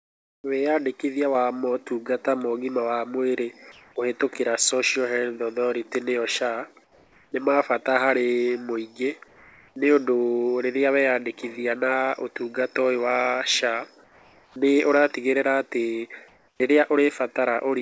Wĩyandĩkithia wa motungata ma ũgima wa mwĩrĩ kũhĩtũkĩra social health authority nĩyo SHA, nĩ ma bata harĩ mũingĩ, nĩ ũndũ rĩrĩa weyandĩkithia na ũtungata ũyũ wa SHA, nĩ ũratigĩrĩra atĩ rĩrĩa ũrĩbatara